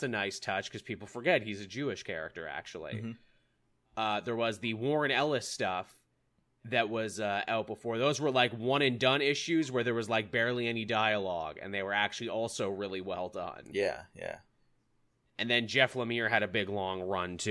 a nice touch because people forget he's a Jewish character actually. Mm-hmm. Uh, there was the Warren Ellis stuff that was uh, out before. Those were like one and done issues where there was like barely any dialogue, and they were actually also really well done. Yeah, yeah. And then Jeff Lemire had a big long run too,